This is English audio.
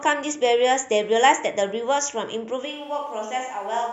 these barriers they realise that the rewards from improving work process are well